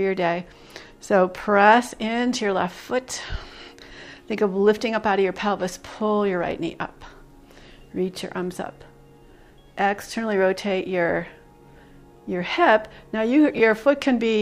your day. So press into your left foot. Think of lifting up out of your pelvis, pull your right knee up. Reach your arms up. Externally rotate your your hip. Now you, your foot can be